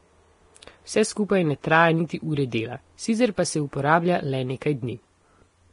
Vse skupaj ne terja niti ure dela, sicer pa se uporablja le nekaj dni.